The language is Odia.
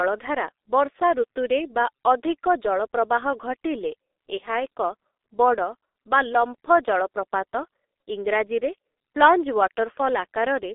ଜଳଧାରା ବର୍ଷା ଋତୁରେ ବା ଅଧିକ ଜଳ ପ୍ରବାହ ଘଟିଲେ, ଏହା ଏକ ବଡ଼ ବା ଲମ୍ଫ ଜଳପ୍ରପାତ ଈଂରାଜୀରେ ପ୍ଲଞ୍ଜ୍ ୱାଟରଫଲ୍ ଆକାରରେ